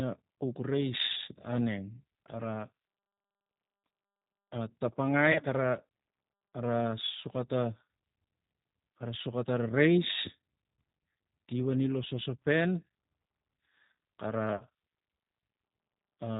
ina xuk rais aneng ara a tapangai xara xara suxata xara suxa ta rais tivani lo sospen xara a